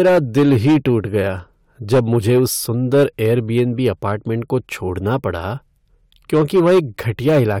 दिल ही टूट गया जब मुझे उस सुंदर एयरबीएनबी अपार्टमेंट को छोड़ना पड़ा क्योंकि वह एक घटिया इलाके